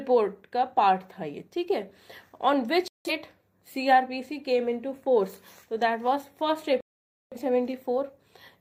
report का part था ये ठीक है on which date C R P C came into force तो that was first seventy four